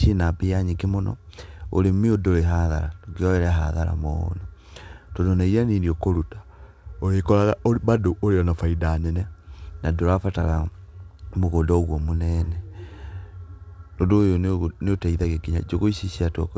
ciĩna mbia na ũrĩmi ũyũ ndũrĩ na hathara to ona ĩrĩa nini ũkũrũta ũrĩkaoraga babo ũrĩona bainda nene na ndũrabatara mũgũnda ũgũo mũnene, ũndũ ũyũ nĩ ũteĩthagĩrĩria nginya njũgũ ici ciatũa